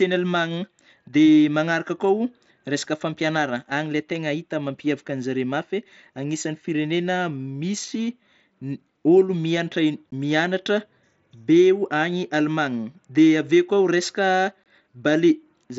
Alimanina dia manaraka koa resaka fampianaragna ilay tegna hita mampiavaka an'ny zareo mafy hoe anisany firenena misy ôlô miantra- mianatra be any Alimanina; dia avy eo koa resaka bale